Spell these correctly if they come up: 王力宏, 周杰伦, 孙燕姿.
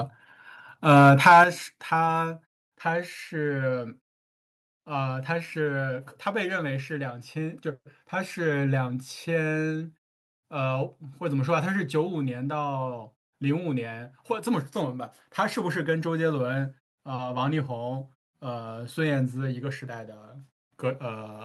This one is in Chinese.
呃，它是它它是，呃，它是它被认为是两千，就是它是两千，呃，或者怎么说啊？它是九五年到零五年，或这么这么吧，它是不是跟周杰伦？呃，王力宏，呃，孙燕姿一个时代的歌呃